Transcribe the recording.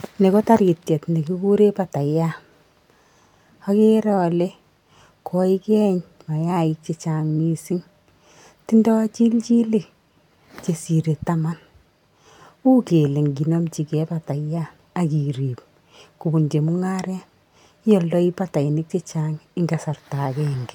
Ni ko tarityet nikigure patayat okere ole koikeeny mayaik chechang' mising. Tindoi chilchilik che sirei taman. Uu kele nginomjigei patayat ak iriib kobunji mung'aret, ialdaii patainik chechang' eng kasarta akenge.